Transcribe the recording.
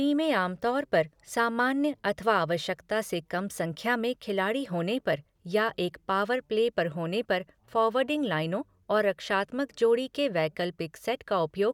टीमें आम तौर पर सामान्य अथवा आवश्यकता से कम संख्या में खिलाड़ी होने पर या एक पावर प्ले पर होने पर फॉरवर्डिंग लाइनों और रक्षात्मक जोड़ी के वैकल्पिक सेट का उपयोग